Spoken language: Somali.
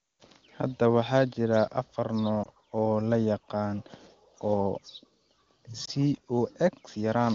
Hadda waxa jira afaar nooc oo la yaqaan oo COX yaraan.